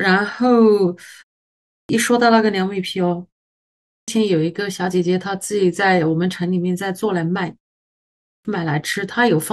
然后，一说到那个凉米皮哦，就前有一个小姐姐，她自己在我们城里面在做来卖，然买来吃，她有放